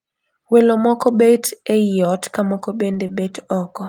Welo moko bet e I ot ka moko bende bet oko.